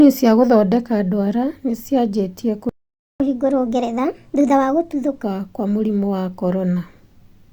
cia gũthondeka ndwara nĩcianjĩtie kũhingũrwo Ngeretha thutha wa gũtuthũka kwa mũrimu wa corona.